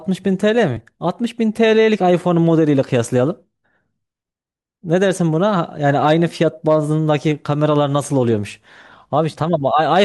60.000 TL mi? 60.000 TL'lik iPhone'un modeliyle kıyaslayalım. Ne dersin buna? Yani aynı fiyat bandındaki kameralar nasıl oluyormuş? Abi işte tamam i-